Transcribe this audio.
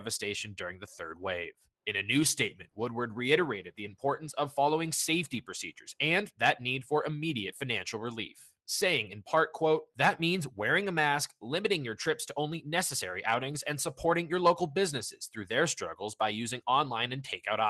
devastation during the third wave. In a new statement, Woodward reiterated the importance of following safety procedures and that need for immediate financial relief, saying in part, quote, that means wearing a mask, limiting your trips to only necessary outings, and supporting your local businesses through their struggles by using online and takeout